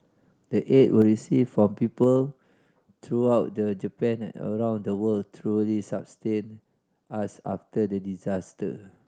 the aid we received from people throughout the Japan and around the world truly sustained us after the disaster